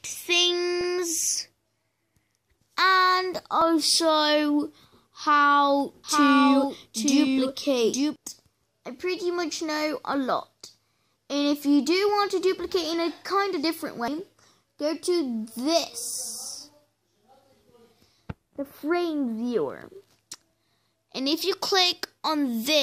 things, and also how to duplicate. I pretty much know a lot. And if you do want to duplicate in a kind of different way, go to this the frame viewer. And if you click on